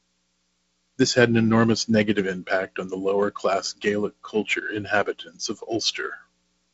This had an enormous negative impact on the lower class Gaelic-culture inhabitants of Ulster.